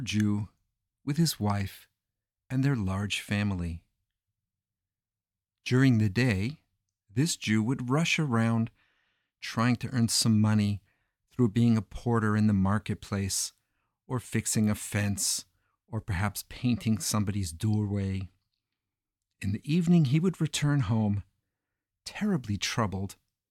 Jew with his wife and their large family. During the day, this Jew would rush around trying to earn some money through being a porter in the marketplace, or fixing a fence, or perhaps painting somebody's doorway. In the evening, he would return home terribly troubled,